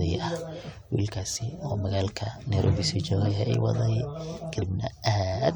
ah, wilkaasi oo magalka nairobi sii joge aya iwaday kadibna aad